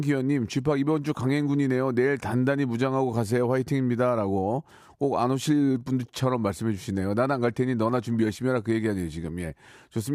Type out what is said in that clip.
손기현님 주파 이번 주 강행군이네요. 내일 단단히 무장하고 가세요. 화이팅입니다라고 꼭 안 오실 분들처럼 말씀해 주시네요. 난 안 갈 테니 너나 준비 열심히 해라 그 얘기 아니에요 지금 예 좋습니다.